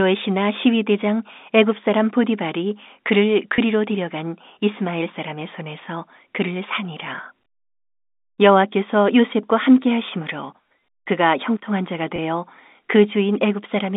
신하 시위대장 애굽 사람 보디발이 그를 그리로 데려간 이스마엘 사람의 손에서 그를 산이라. 여호와께서 요셉과 함께 하심으로 그가 형통한 자가 되어 그 주인 애굽 사람의